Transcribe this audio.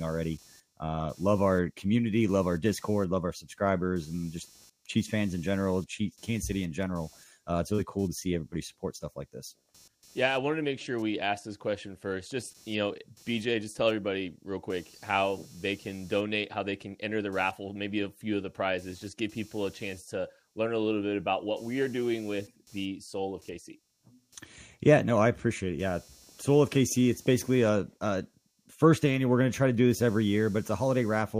already. Uh, love our community, love our Discord, love our subscribers, and just Chiefs fans in general, Chiefs, Kansas City in general. Uh, it's really cool to see everybody support stuff like this. Yeah, I wanted to make sure we asked this question first. Just, you know, BJ, just tell everybody real quick how they can donate, how they can enter the raffle, maybe a few of the prizes. Just give people a chance to learn a little bit about what we are doing with the Soul of KC. Yeah, no, I appreciate it. Yeah, Soul of KC. It's basically a, a first annual. We're going to try to do this every year, but it's a holiday raffle